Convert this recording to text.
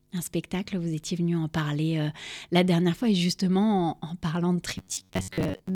un spectacle, vous étiez venu en parler euh, la dernière fois, et justement en, parlant de triptyque, parce que